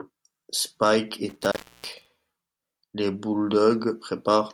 Spike et les bouledogues préparent